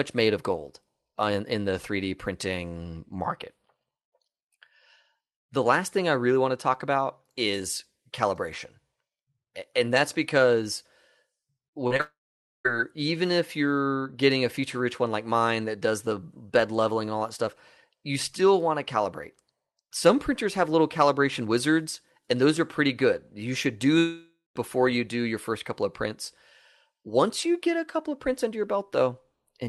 much made of gold in, in the 3D printing market. The last thing I really want to talk about is calibration. And that's because whenever printer, even if you're getting a feature rich one like mine that does the bed leveling and all that stuff, you still want to calibrate. Some printers have little calibration wizards and those are pretty good. You should do before you do your first couple of prints. Once you get a couple of prints under your belt, though, and